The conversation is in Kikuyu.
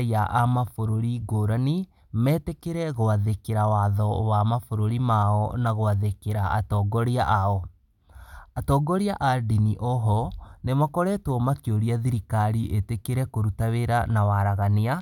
raiya a mabũrũri ngũrani, metĩkĩre gwathĩkĩra watho wa mabũrũri mao, na gwathĩkĩra atongoria ao. Atongoria a ndini o ho, nĩmakoretwo makĩũria thirikari ĩtĩkĩre kũruta wĩra na waragania,